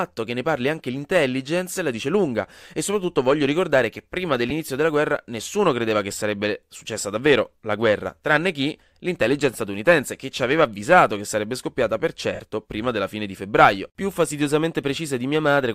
fatto che ne parli anche l'intelligence la dice lunga e soprattutto voglio ricordare che prima dell'inizio della guerra nessuno credeva che sarebbe successa davvero la guerra, tranne chi l'intelligence statunitense, che ci aveva avvisato che sarebbe scoppiata per certo prima della fine di febbraio. Più fastidiosamente precisa di mia madre